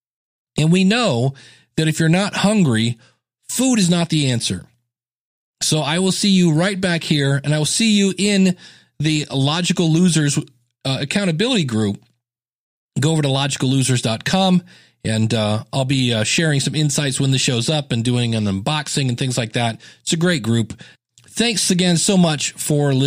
And we know that if you're not hungry, food is not the answer. So I will see you right back here, and I will see you in the Logical Losers uh, Accountability Group. Go over to logicallosers.com, and uh, I'll be uh, sharing some insights when the show's up and doing an unboxing and things like that. It's a great group. Thanks again so much for